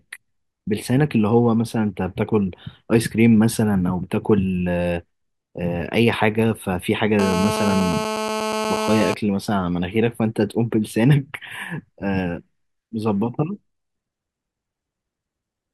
بلسانك اللي هو مثلا انت بتاكل ايس كريم مثلا او بتاكل آه اي حاجة ففي حاجة مثلا بقايا اكل مثلا على مناخيرك فانت تقوم بلسانك آه مظبطها